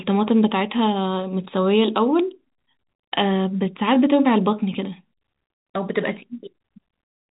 الطماطم بتاعتها متسوية الاول آه، بت- ساعات بتوجع البطن كده او بتبقى تقيلة